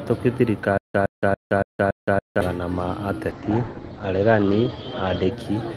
kĩhĩtũkũ thĩrĩkarĩ magana ma atetĩ a ureganĩ na andĩkĩ